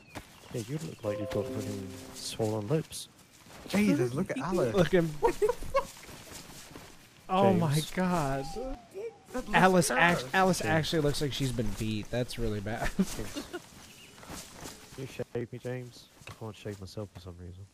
Yeah, you look like you've got fucking swollen lips. Jesus, look at Alex. Looking. Oh James. my god. Alice, act- Alice actually looks like she's been beat. That's really bad. you shave me, James? I can't shave myself for some reason. You